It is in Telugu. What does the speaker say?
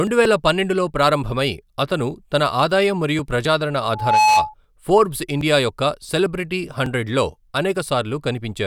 రెండువేల పన్నెండులో ప్రారంభమై, అతను తన ఆదాయం మరియు ప్రజాదరణ ఆధారంగా ఫోర్బ్స్ ఇండియా యొక్క సెలబ్రిటీ హండ్రెడ్లో అనేక సార్లు కనిపించారు.